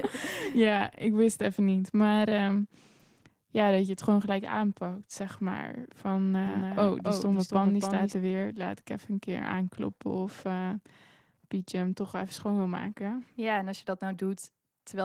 ja, ik wist even niet. Maar ehm, ja, dat je het gewoon gelijk aanpakt, zeg maar. Van, eh, oh, die stomme pan die staat er weer. Laat ik even een keer aankloppen of uh, Pietje hem toch even schoon wil maken. Ja, en als je dat nou doet, terwijl